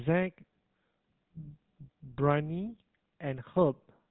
Isaac Brianne and Herb